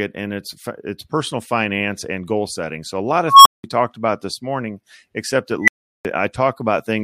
and it's it's personal finance and goal setting. So a lot talked about this morning, except that I, I talk about things